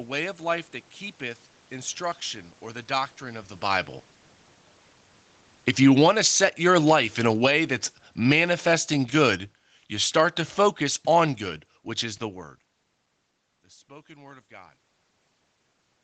way of life that keepeth instruction or the doctrine of the Bible. If you want to set your life in a way that's manifesting good, you start to focus on good, which is the Word, the spoken Word of God.